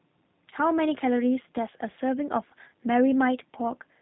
How Many Calories Does A Serving of Marmite Pork